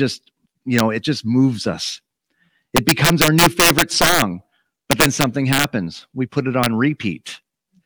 just, you know, it just moves us. It becomes our new favorite song, but then something happens. We put it on repeat.